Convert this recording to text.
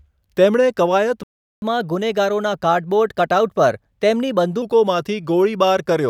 તેમણે કવાયતમાં ગુનેગારોનાં કાર્ડબોર્ડ કટઆઉટ પર તેમની બંદૂકોમાંથી ગોળીબાર કર્યો.